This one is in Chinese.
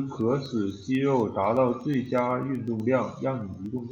可使肌肉达到最佳运动量，让你移动更